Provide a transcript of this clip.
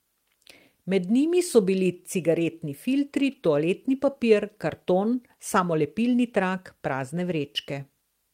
Med njimi so bili cigaretni filtri, toaletni papir, karton, samolepilni trak, prazne vrečke ...